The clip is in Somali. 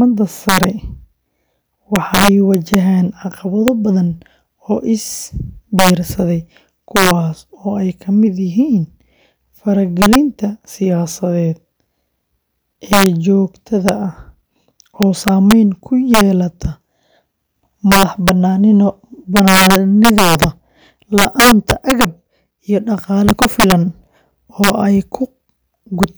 Sare ee waxay wajahaan caqabado badan oo is biirsaday kuwaas oo ay ka mid yihiin faragelinta siyaasadeed ee joogtada ah oo saameyn ku yeelata madax-bannaanidooda, la'aanta agab iyo dhaqaale ku filan oo ay ku gutaan